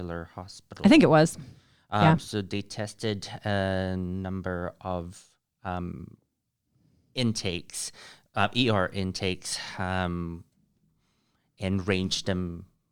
hospital. I think it was. Um, yeah. So they tested a number of um, intakes, uh, ER intakes, um, and ranged them,